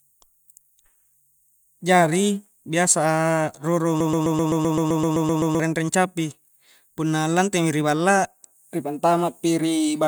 jari biasa a rurung a'renreng capi punna lantemi ri balla ri pantama pi ri